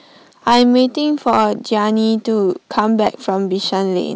I am waiting for a Gianni to come back from Bishan Lane